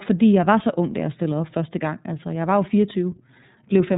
fordi jeg var så ung, da jeg stillede op første gang. Altså, jeg var jo 24, blev